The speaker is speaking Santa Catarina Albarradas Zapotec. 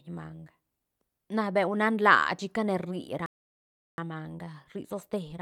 manga na beu nan laa chicane rri ra manga rri soste